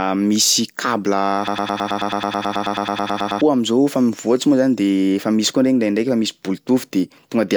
misy kabla koa am'zao fa mivoatry moa zany de fa misy koa regny ndraindraiky la misy bluetooth de tonga de